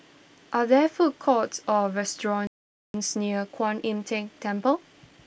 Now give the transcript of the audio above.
are there food courts or restaurants near Kuan Im Tng Temple